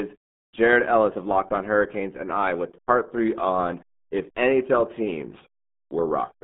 Jared Ellis of Locked On Hurricanes and I with part three on if NHL teams were rock